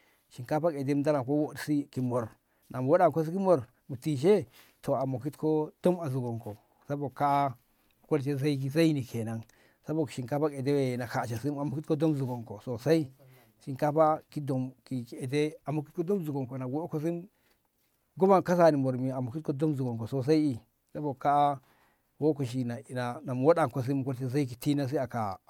shinkafa ki ede mu dolonko ki mor na mu waɗan ko si ki mor to mu tishe to a mokin ko dom zugonko sabo kaa'a mu kolshe zaini kenan shinkafa ki ede mu hashe si mokin ko dom zugon ko sosai shinkafa ki ede a mokin ko dom zugonko ngo ba kasani mor a mokin ko dom zugonko sosai sabo kaa'a lokaci a